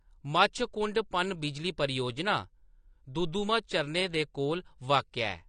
मच्छकुंड पन-बिजली परियोजना दुदुमा झरने दे कोल वाक्या ऐ।